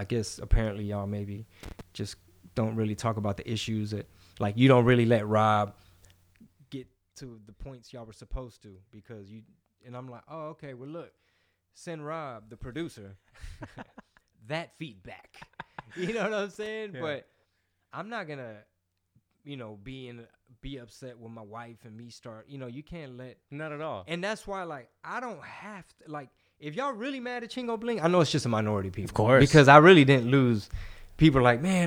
guess apparently y'all maybe just don't really talk about the issues that like you don't really let Rob get to the points y'all were supposed to because you and I'm like oh okay well look send Rob the producer that feedback you know what I'm saying yeah. but I'm not gonna you know in be upset with my wife and me start you know you can't let not at all and that's why like i don't have to like if y'all really mad at chingo bling i know it's just a minority people of course because i really didn't lose people like man